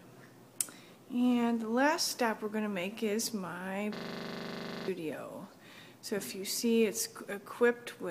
And the last stop we're going to make is my studio. So if you see, it's equipped